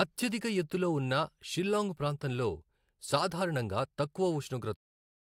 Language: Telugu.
అత్యధిక ఎత్తులో ఉన్న షిల్లాంగ్ ప్రాంతంలో సాధారణంగా తక్కువ ఉష్ణోగ్రతలు ఉంటాయి.